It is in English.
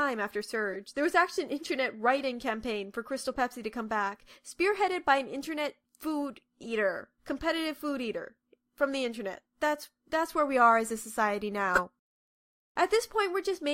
time after Surge. There was actually an internet writing campaign for Crystal Pepsi to come back, spearheaded by an internet food eater, competitive food eater from the internet. That's that's where we are as a society now. At this point, we're just